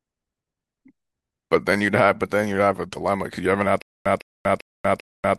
But then you'd have, but then you'd have a dilemma because you have an athletic